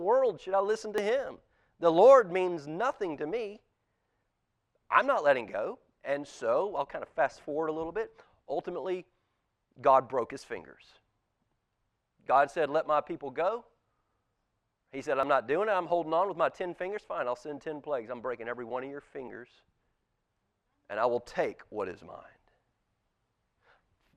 world should I listen to him? The Lord means nothing to me. I'm not letting go. And so I'll kind of fast forward a little bit. Ultimately, God broke his fingers. God said, Let my people go. He said, I'm not doing it. I'm holding on with my 10 fingers. Fine, I'll send 10 plagues. I'm breaking every one of your fingers and I will take what is mine.